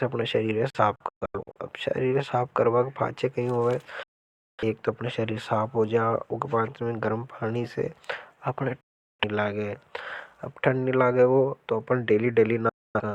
लगेगे।